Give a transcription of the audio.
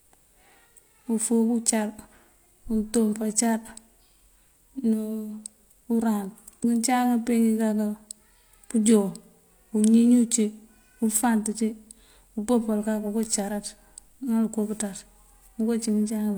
ufύungu car, untύmpa car; ni urá Ngёncáam ngaapekak pёёjύwab uñinύ cí, ufanţ cí, uboopal oká cárat, ŋal ukopёţaţ ngooka cí ngёcáam